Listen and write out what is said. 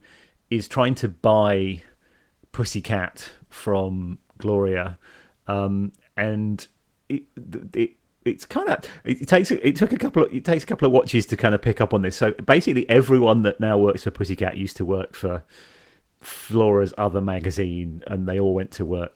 is trying to buy Pussycat from Gloria, um, and it, it, it's kind of it takes it took a couple of it takes a couple of watches to kind of pick up on this. So basically, everyone that now works for Pussycat used to work for Flora's other magazine, and they all went to work